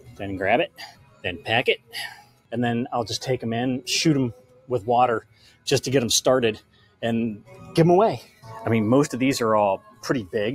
then grab it, then pack it, and then I'll just take them in, shoot them with water just to get them started and give them away. I mean, most of these are all pretty big.